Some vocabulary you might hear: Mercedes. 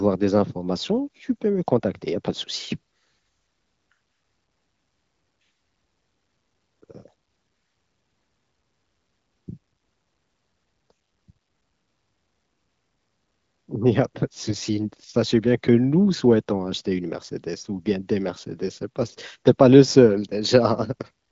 avoir des informations, tu peux me contacter. Il n'y a pas de souci. Il n'y a pas de souci. Sachez bien que nous souhaitons acheter une Mercedes ou bien des Mercedes. C'est pas, t'es pas le seul déjà.